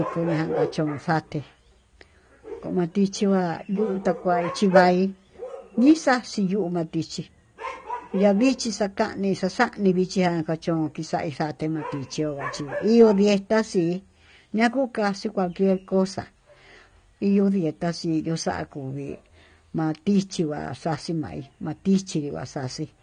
ñana chí xhión xaté matixhi va'a ñuu takaxí vai'í nixaxhi yuu vatí chi yavichi xakaní xaxanivichi jan xhaxhó nuui kixai xate matichí chochi ihó nii yee taxii nakuu kaxi cual quier cosa iyuu vetaxii yukuu xakó uu vii matichí va'á xaxhima'í vichi vaxaxhí